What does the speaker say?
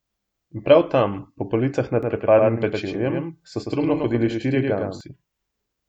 In prav tam, po policah nad prepadnim pečevjem, so strumno hodili štirje gamsi.